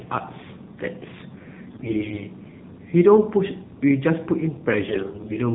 arts that's we we don't push we just put in pressure we don't